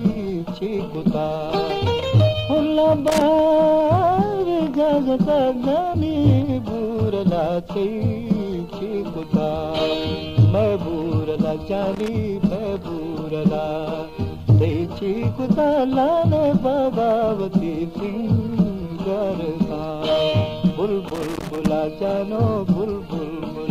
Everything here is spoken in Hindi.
चिकुता हुल्ला बार जागता जाने बूरलाते चिकुता मैं बूरला जाने मैं बूरला ते चिकुता लाने बाबावती सिंगर का बुलबुल बुला जानो बुल बुल बुला